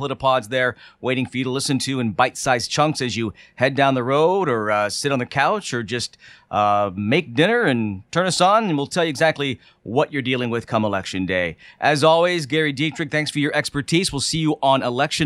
Politipods there waiting for you to listen to in bite-sized chunks as you head down the road or uh, sit on the couch or just uh, make dinner and turn us on and we'll tell you exactly what you're dealing with come election day. As always, Gary Dietrich, thanks for your expertise. We'll see you on election